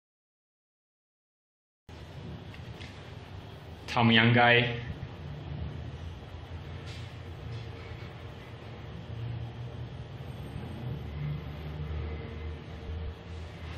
Tom Young guy